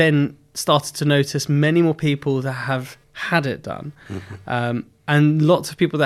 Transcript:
then started to notice many more people that have had it done, mm-hmm. um, and lots of people that